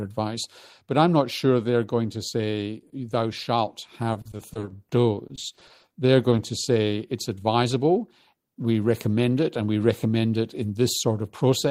advice, but I'm not sure they're going to say, thou shalt have the third dose. They're going to say it's advisable, we recommend it, and we recommend it in this sort of process.